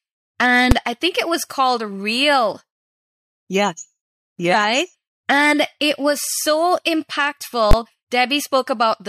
And I think it was called Real. Yes. Yes. Right? And it was so impactful. Debi spoke about the